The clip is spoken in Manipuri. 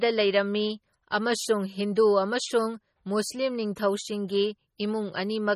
ꯂꯩꯔꯝꯃꯤ ꯑꯃꯁꯨꯡ ꯍꯤꯟꯗꯨ ꯑꯃꯁꯨꯡ ꯃꯨꯁꯂꯤꯝ ꯅꯤꯡꯊꯧꯁꯤꯡꯒꯤ ꯏꯃꯨꯡ ꯑꯅꯤꯃꯛꯇ